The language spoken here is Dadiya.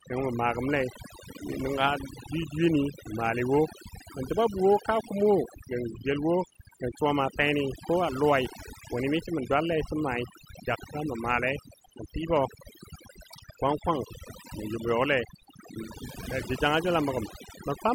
nəngo mə maa gəmle nəngɔ dweyeni mə maale woi, mə dəla bɔ wo kaa kum wo gən jel wo gə suwa ma teni ko a luwai wʊnɨ miso mə dwalle sən maai n ja kəgga mə maale mə tɨbɔ kwang kwang mə yɔlle ja jou janga jəl a mə gəm mə